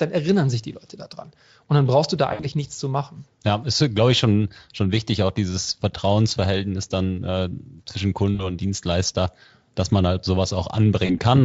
dann erinnern sich die Leute daran. Und dann brauchst du da eigentlich nichts zu machen. Ja, ist, glaube ich, schon, schon wichtig, auch dieses Vertrauensverhältnis dann äh, zwischen Kunde und Dienstleister, dass man halt sowas auch anbringen kann